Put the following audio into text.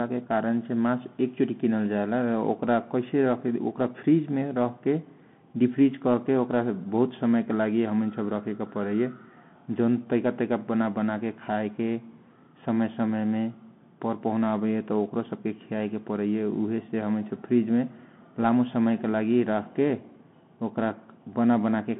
के कारनछे मास एक चोटी किने जायला ओकरा फ्रीज मे राखके डीफ्रीज कके बहुत समय के लागी हमइन सबके रखेके परइए जौन तइका तइका बना बना के खाए के समय समय पाहुना सब बइए त उहो सबके बना बना के